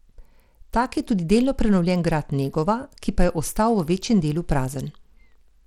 Tak je tudi delno prenovljen grad Negova, ki pa je ostal v večjem delu prazen.